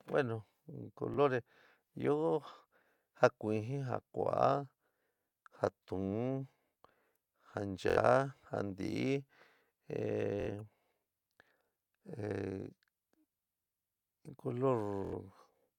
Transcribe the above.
Bueno en colores ɨó: ja kuijɨn, ja kua'a, ja tuún, ja nchaá, ja ntií, ehh ehh color